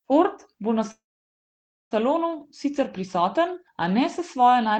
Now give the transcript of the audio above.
Ford bo na salonu sicer prisoten, a ne s svojo